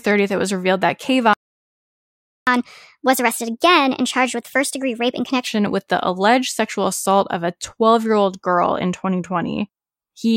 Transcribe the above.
30th, it was revealed that Kayvon was arrested again and charged with first degree rape in connection with the alleged sexual assault of a 12 year old girl in 2020. He